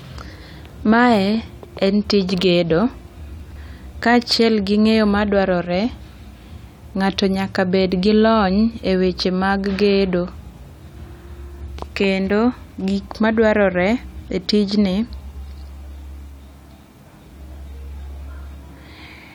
Mae en tij gedo. Kachiel gi ng'eyo madwarore, ng'ato nyaka bed gi lony e weche mag gedo. Kendo gik madwarore e tijni.